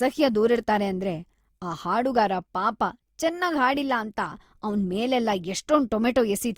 ಅಸಹ್ಯದೋರಿರ್ತಾರೆ ಅಂದ್ರೆ ಆ ಹಾಡುಗಾರ ಪಾಪ ಚೆನ್ನಾಗ್ ಹಾಡ್ಲಿಲ್ಲ ಅಂತ ಅವ್ನ್‌ ಮೇಲೆಲ್ಲ ಎಷ್ಟೊಂದ್ ಟೊಮೆಟೊ ಎಸೀತಿದ್ರು.